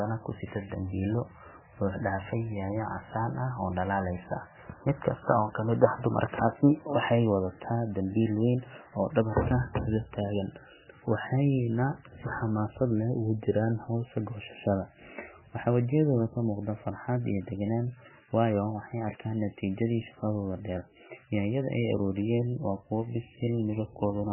ku sita dambiilo buuxdhaafay yaanyo casaan ah oo dhalaalaysa. Mid kasta oo ka mid ah dumarkaasi waxay wadataa dambiil weyn oo dhabarka kaga taagan, waxayna si xamaasad leh ugu jiraan hawsha goosashada. Waxaa wajiyadooda ka muuqda farxad iyo deganaan, waayo waxay arkaan natiijadii shaqadooda dheer. Yaanyada ay ururinayaan waa kuwo bisil, midabkooduna